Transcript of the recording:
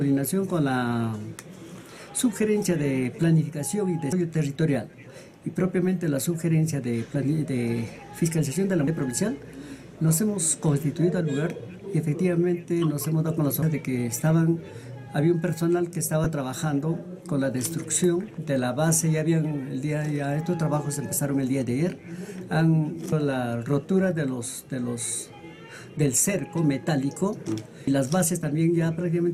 coordinación con la Subgerencia de Planificación y Desarrollo Territorial, y propiamente la sugerencia de, de fiscalización de la Municipalidad Provincial, nos hemos constituido al lugar y efectivamente nos hemos dado con la sorpresa de que estaban, había un personal que estaba trabajando con la destrucción de la base, habían el día, estos trabajos empezaron el día de ayer, han la rotura de los, de los, del cerco metálico las bases también ya prácticamente